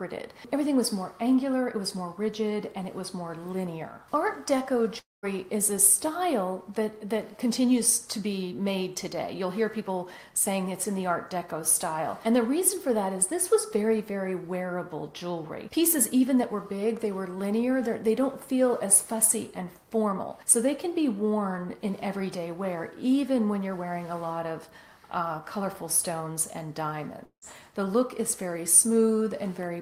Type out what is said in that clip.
Everything was more angular, it was more rigid, and it was more linear. Art Deco jewelry is a style that, that continues to be made today. You'll hear people saying it's in the Art Deco style. And the reason for that is this was very, very wearable jewelry. Pieces even that were big, they were linear. They're, they do not feel as fussy and formal. So they can be worn in everyday wear, even when you're wearing a lot of uh, colorful stones and diamonds. The look is very smooth and very